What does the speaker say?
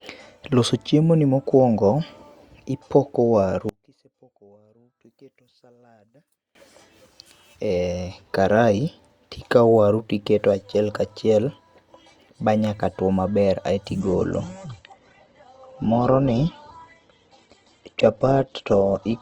Loso chiemo ni mokuongo ipoko waru, kisepoko waru[sc] tiketo salad[sc] e karai tikao waru tiketo achiel kachiel manyaka tuo maber aito igolo. Moro ni, chapat to